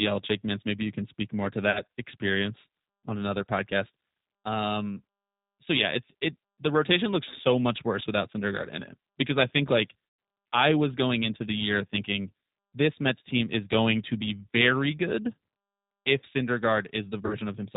Jake Mintz, maybe you can speak more to that experience on another podcast. Um, so yeah, it's it the rotation looks so much worse without Syndergaard in it because I think like I was going into the year thinking this Mets team is going to be very good if Syndergaard is the version of himself